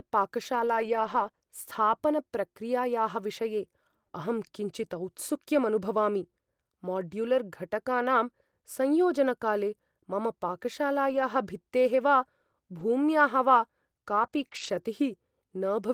पाकशालायाः स्थापनप्रक्रियायाः विषये अहं किञ्चित् औत्सुक्यम् अनुभवामि। माड्युलर्घटकानां संयोजनकाले मम पाकशालायाः भित्तेः वा भूम्याः वा कापि क्षतिः न